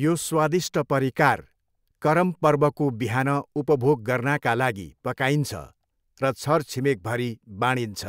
यो स्वादिष्ट परिकार करम पर्वको बिहान उपभोग गर्नाका लागि पकाइन्छ र छरछिमेकभरि बाँडिन्छ।